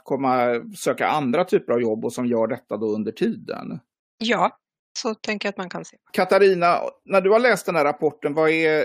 komma, söka andra typer av jobb och som gör detta då under tiden. Ja, så tänker jag att man kan se. Katarina, när du har läst den här rapporten, vad är,